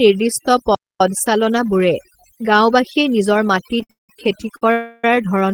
নিৰ্দিষ্ট পদচালনাবোৰে গাঁওবাসীয়ে নিজৰ মাটিত খেতি কৰাৰ